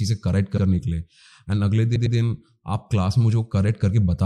चीज़ें करेक्ट करने के लिए एंड अगले दिन आप क्लास में मुझे वो करेक्ट करके